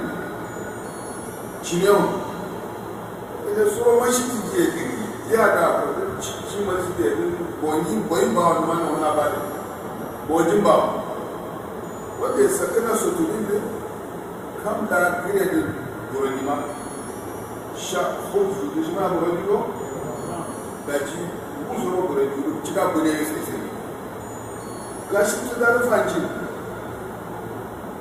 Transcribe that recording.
Cineu. Ida suro mashi tsike Diye ya da shi mashi da bonyi boyin ba wani mana wani ba da bojin ba. Wanda ya sakana suturin da kam da gire da gurin ma. Sha, ko su, da gaji uzuro gore duru chika gore efese gashi kuti daro fanji